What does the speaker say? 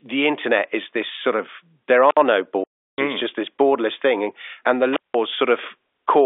the internet is this sort of, there are no borders. Mm. It's just this borderless thing. And the laws sort of caught